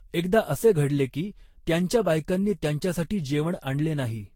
एकदा असे घडले की, त्यांच्या बायकांनी त्यांच्यासाठी जेवण आणले नाही.